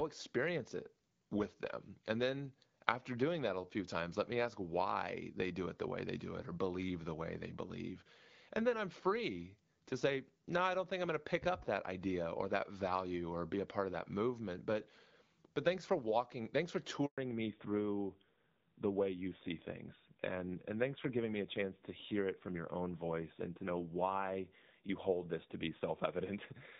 experience it with them. And then after doing that a few times, let me ask why they do it the way they do it or believe the way they believe. And then I'm free to say, no, I don't think I'm going to pick up that idea or that value or be a part of that movement. But but thanks for walking, thanks for touring me through the way you see things. And and thanks for giving me a chance to hear it from your own voice and to know why you hold this to be self-evident.